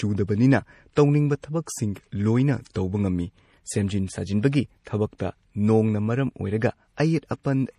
ꯆꯨꯗꯕꯅꯤꯅ ꯇꯧꯅꯤꯡꯕ ꯊꯕꯛꯁꯤꯡ ꯂꯣꯏꯅ ꯇꯧꯕ ꯉꯝꯃꯤ ꯁꯦꯝꯖꯤꯟ ꯁꯥꯖꯤꯟꯕꯒꯤ ꯊꯕꯛꯇ ꯅꯣꯡꯅ ꯃꯔꯝ ꯑꯣꯏꯔꯒ ꯑꯌꯦꯠ ꯑꯄꯟ